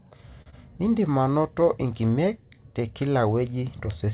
indim anoto inkimek tekila weuji tosesen.